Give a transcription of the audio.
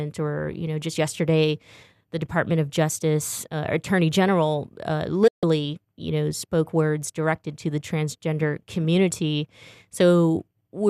or you know, just yesterday, the Department of Justice uh, Attorney General uh, literally, you know, spoke words directed to the transgender community. So